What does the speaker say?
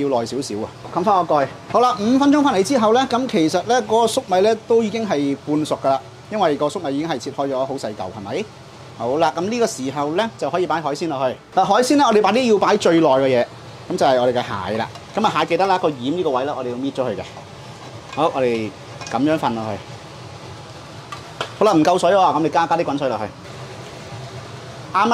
要耐少少啊！冚翻個蓋。好啦，五分鐘翻嚟之後咧，咁其實咧嗰個粟米咧都已經係半熟噶啦，因為個粟米已經係切開咗好細嚿，係咪？好啦，咁呢個時候咧就可以擺海鮮落去。嗱，海鮮咧，我哋擺啲要擺最耐嘅嘢，咁就係我哋嘅蟹啦。咁啊，蟹記得啦，個鹽呢個位咧，我哋要搣咗佢嘅。好，我哋咁樣瞓落去。好啦，唔夠水喎，咁你加加啲滾水落去。啱